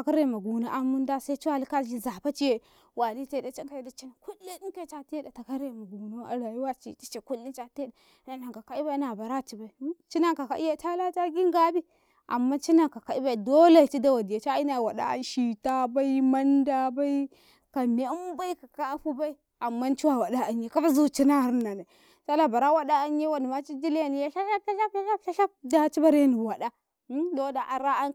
kare ma guna am munda se ci walika agi nzafaci ye wali taɗeciyankaye dicin kullum 'yak kaye catedo ta karai ma guno a rayuwaci dici kullum ca tad enkaye nannaka ka'ibai na baracibai ci nanka ka'iye calaci a gi ngabi, amman cinaka ka'ibai dole ci dowodiye ca ina waɗa an shitabai manda bai ka membai ka kafi bai amman ciwa waɗa anye kafa zuci na rinane, cala bara waɗa 'anye wodima ci jinleniya sha-shaf, shaf, shaf, daci bareni woda dowodi ara'an